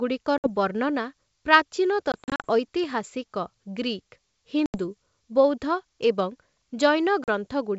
ବର୍ଣ୍ଣନା ପ୍ରାଚୀନ ତଥା ଐତିହାସିକ ଗ୍ରୀକ୍, ହିନ୍ଦୁ, ବୌଦ୍ଧ ଏବଂ ଜୈନ ଗ୍ରନ୍ଥଗୁଡ଼ିକରେ